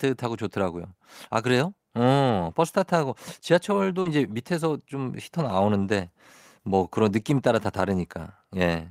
따뜻하고 좋더라고요. 아, 그래요? 어, 버스 타고 지하철도 이제 밑에서 좀 히터 나오는데 뭐 그런 느낌 따라 다 다르니까. 예.